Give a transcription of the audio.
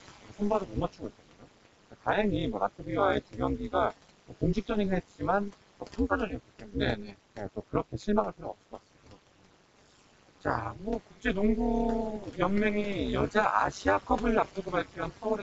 좀 손발을 못 맞추고 있거든요. 그러니까 다행히 뭐 라트비아의 두 경기가 뭐 공식전이긴 했지만 또 평가전이었기 때문에 네, 네. 예, 또 그렇게 실망할 필요는 없을 것 같습니다. 그렇군요. 자, 뭐 국제 농구 연맹이 여자 아시아컵을 앞두고 발표한 파워 랭킹에서는